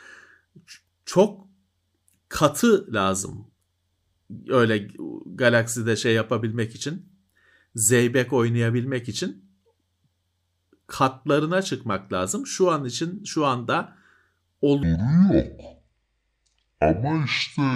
Çok katı lazım. Öyle galakside şey yapabilmek için, zeybek oynayabilmek için katlarına çıkmak lazım. Şu an için şu anda oluru yok. Ama işte